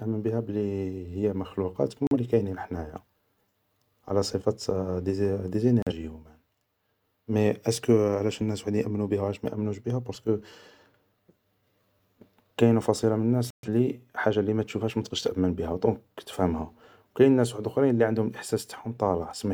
نامن بيها بلي هي مخلوقات كيما لي كاينين حنايا, على صفت دي زينارجي هوما, مي اسكو علاش الناس يامنو بيها و علاش ما يامنوش بيها بارسكو كاينة فصيلة من الناس الحاجة اللي ما تشوفهاش ما تقدش تامن بيها, دونك تفهمها, و كاين ناس وحدخرين اللي عندهم الاحساس تاعهم طالع, سما